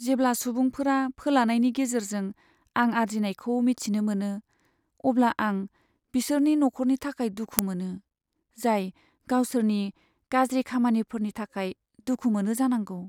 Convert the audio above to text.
जेब्ला सुबुंफोरा फोलानायनि गेजेरजों रां आरजिनायखौ मिथिनो मोनो, अब्ला आं बिसोरनि नखरनि थाखाय दुखु मोनो, जाय गावसोरनि गाज्रि खामानिफोरनि थाखाय दुखु मोनो जानांगौ।